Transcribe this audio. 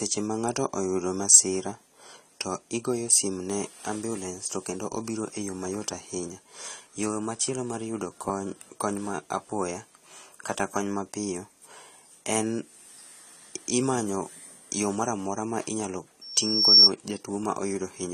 seche ma ng'ato oyudo masira to igoyo simu ne ambiulens to kendo obiro e yo mayot ahinya. Yo machielo mar yudo kony ma apoya kata kony mapiyo en imanyo yo moro amora ma in yalo ting' godo jatuo maoyudo